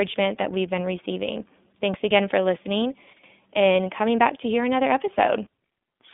encouragement that we've been receiving. Thanks again for listening and coming back to hear another episode. So